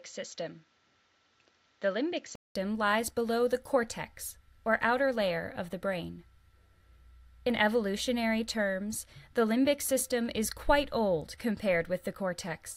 system. The limbic system lies below the cortex, or outer layer of the brain. In evolutionary terms, the limbic system is quite old compared with the cortex.